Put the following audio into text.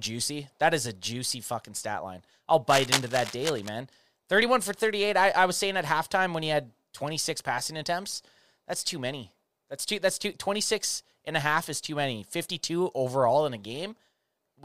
juicy. That is a juicy fucking stat line. I'll bite into that daily, man. 31 for 38. I, I was saying at halftime when he had 26 passing attempts. That's too many. That's too that's too 26 and a half is too many. 52 overall in a game